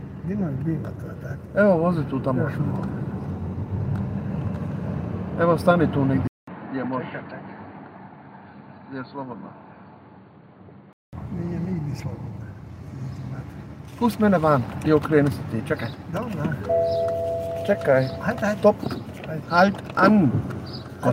Dino je bilo to, tako. Evo, vozi tu tamo. Evo, stani tu negdje, gdje možeš. Čekaj, čekaj. Gdje je slobodno. Nije nigdje slobodno. Pust mene van i okreni se ti, čekaj. Dobro. Stecker. Halt, halt, stopp. Halt, halt an. Halt,